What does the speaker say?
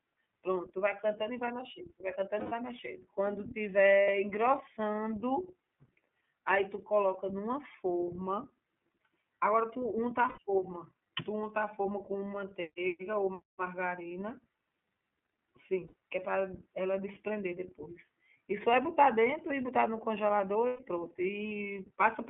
Pronto, tu vai cantando e vai mexendo, tu vai cantando vai mexendo. Quando tiver engrossando, Aí tu coloca numa forma. Agora tu unta a forma. Tu unta a forma com manteiga ou margarina, sim, que é para ela desprender depois. E só é botar dentro e botar no congelador pronto. E passa